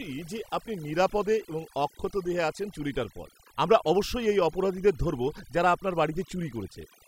যে আপনি নিরাপদে এবং অক্ষতদেহে আছেন চুরিটার পর। আমরা অবশ্যই এই অপরাধীদের ধরব যারা আপনার বাড়িতে চুরি করেছে।